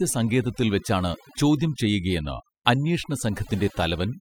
സങ്കേതത്തിൽ വെച്ചാണ് ചോദ്യം ചെയ്യുകയെന്ന് അന്വേഷണ സംഘത്തിൻറെ തലവൻ